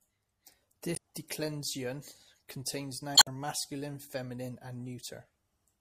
This declension contains nouns are masculine, feminine, and neuter.